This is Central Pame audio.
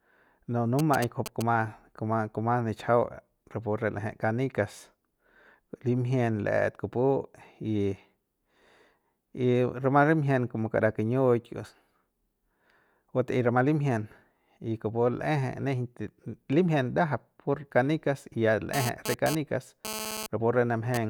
un numa'ai kujup kuma kuma kuma nichajau rapu re lejei kanikas limjien l'et kupu y y rama rimjien komo kara kiñiuik o se bat'ei rama limjien y kupu l'eje nejeiñ limjien ndajap pur kanikas y ya l'eje re kanikas rapu re namjeng